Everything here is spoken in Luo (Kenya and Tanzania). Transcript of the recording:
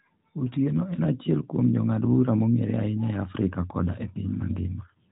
Otieno en achiel kuom jong'ad bura mong'ere ahinya e Afrika koda e piny mangima.